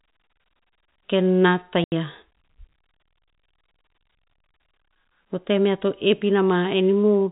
Ken nat tayiah. Po tem ear to ep in ama enimor,